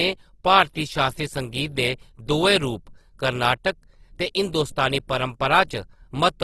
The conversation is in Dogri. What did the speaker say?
भारती शास्त्रीय संगीत दे दोऐ रूप, कर्नाटक ते हिंदुस्तानी परंपरा च